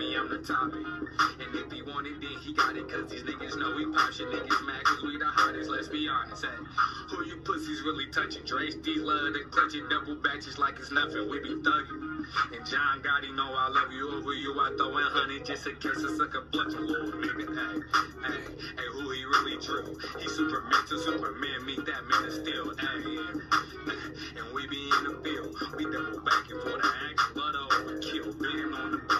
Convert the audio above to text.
me, I'm the topic. And if he wanted, then he got it. Cause these niggas know we pop shit. Niggas mad cause we the hottest, let's be honest. Hey, who you pussies really touching? Drace D love to clutch it. Double batches like it's nothing, we be thugging. And John Gotti know I love you over you. I throw in honey just in case I suck a blunt, you little nigga. Hey, hey, hey, who he really drew? He super mental, Superman, meet that man of steel. Hey, we double back and the but oh, kill on the